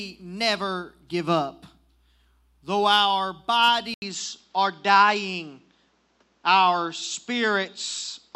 never give up. Though our bodies are dying, our spirits